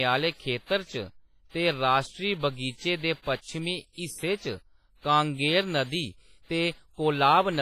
आह्‌ले खेतर च ते राश्ट्री बगीचे दे पच्छमी हिस्से च कांगेर नदी ते कोलाब